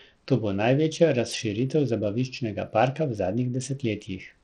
To bo največja razširitev zabaviščnega parka v zadnjih desetletjih.